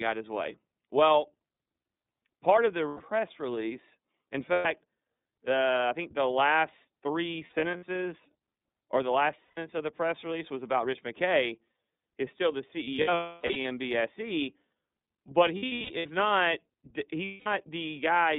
got his way. Well, part of the press release, in fact, uh, I think the last three sentences or the last sentence of the press release was about Rich McKay, is still the CEO of AMBSE, but he is not he's not the guy